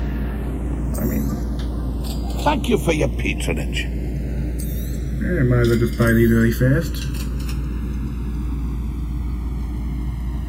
I mean... Thank you for your patronage. I might as well just buy these really fast.